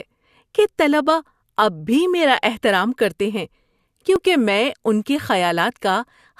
کہ طلبہ اب بھی میرا احترام کرتے ہیں کیونکہ میں ان کے خیالات کا